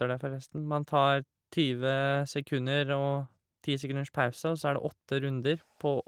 det, forresten, man tar tjue sekunder og ti sekunders pause, og så er det åtte runder på